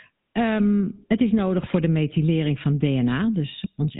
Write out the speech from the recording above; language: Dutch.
Ehm, het is nodig voor de methylering van DNA, dus ons